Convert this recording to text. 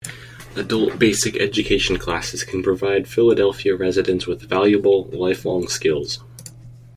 Adult Basic Education classes can provide Philadelphia residents with valuable, lifelong skills.